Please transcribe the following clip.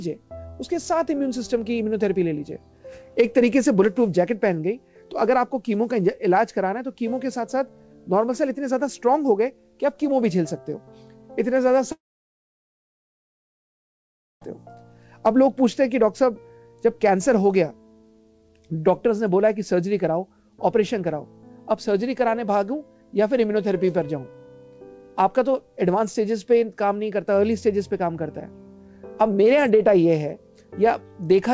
उसके साथ immune system की इम्यूनोथेरेपी ले लीजिए एक तरीके से बुलेट प्रूफ जैकेट पहन गई तो अगर आपको कीमो का इलाज कराना है तो कीमो के साथ साथ नॉर्मल सेल इतने ज़्यादा स्ट्रांग हो गए कि आप कीमो भी झेल सकते हो इतने ज़्यादा हो अब लोग पूछते हैं कि डॉक्टर साहब जब कैंसर हो गया डॉक्टर्स ने बोला है कि सर्जरी कराओ ऑपरेशन कराओ अब सर्जरी कराने भागूं या फिर इम्यूनोथेरेपी पर जाऊं आपका तो एडवांस स्टेजेस पे काम नहीं करता अर्ली स्टेजेस पे काम करता है अब मेरे यहाँ डेटा ये है या देखा